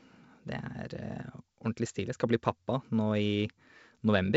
Det er ordentlig stilig, skal bli pappa nå i november.